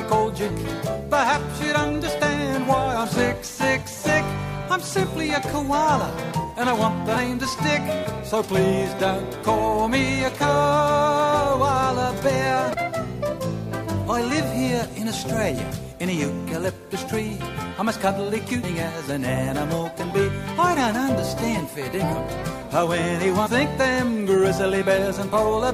simply a koala, and I want the name to stick. So please don't call me a koala bear. I live here in Australia, in a eucalyptus tree. I'm as cuddly, cute, charming as an animal can be. I don't understand fair dinkum, how anyone think them grizzly bears and polar